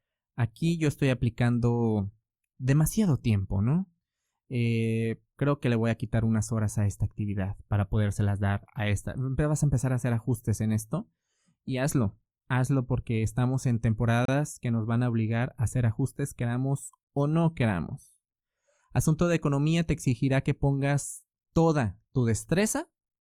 aquí yo estoy aplicando demasiado tiempo, ¿no? Eh, creo que le voy a quitar unas horas a esta actividad para podérselas dar a esta. Vas a empezar a hacer ajustes en esto y hazlo. Hazlo porque estamos en temporadas que nos van a obligar a hacer ajustes, queramos o no queramos. Asunto de economía te exigirá que pongas toda tu destreza